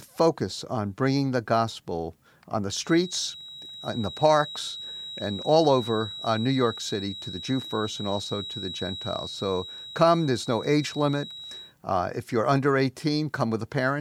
to focus on bringing the gospel on the streets, in the parks, and all over uh, New York City to the Jew first and also to the Gentiles. So come, there's no age limit. Uh, if you're under 18, come with a parent,